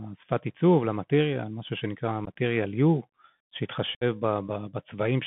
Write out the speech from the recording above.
לשפת עיצוב, למטריאל, משהו שנקרא מטריאל U, שיתחשב בצבעים